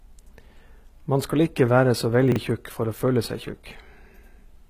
Man skal ikke være så veldig tjukk for å føle seg tjukk.